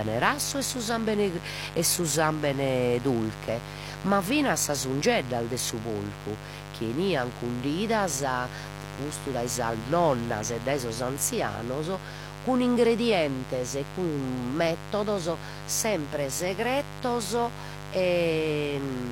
rassu e su sambene e su sambene durche, ma fina sas ungeddas de su polcu chi 'enian cundidas custu dai sas nonnas e dai sos anzianos cun ingredientes, cun metodos sempre segretos e